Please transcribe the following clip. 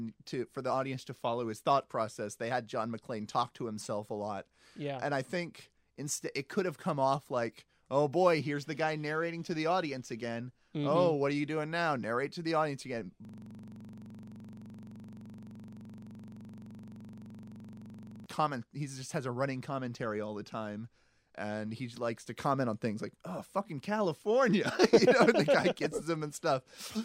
and to for the audience to follow his thought process, they had John McClane talk to himself a lot. Yeah, and I think instead it could have come off like, oh boy, here's the guy narrating to the audience again. Mm-hmm. Oh, what are you doing now? Narrate to the audience again. But comment. He just has a running commentary all the time and he likes to comment on things like "oh, fucking California," you know, the guy kisses him and stuff.